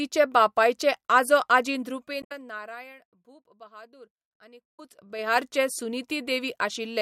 तिचे बापायचे आजो आजी नृपेन्द्र नारायण भूपबहादूर आनी कूच बेहारचे सुनीती देवी आशिल्ले.